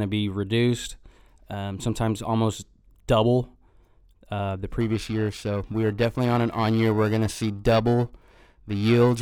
to be reduced, um, sometimes almost double uh, the previous year. So we are definitely on an on year. We're going to see double. The yields